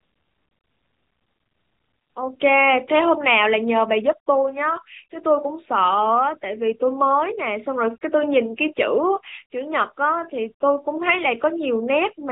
Ok, thế hôm nào là nhờ bà giúp tôi nhá. Chứ tôi cũng sợ á, tại vì tôi mới nè, xong rồi cái tôi nhìn cái chữ chữ nhật á thì tôi cũng thấy là có nhiều nét